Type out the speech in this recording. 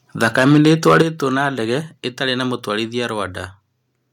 Thakame nĩitwarĩtwo na ndege itarĩ na mũtwarithia Rwanda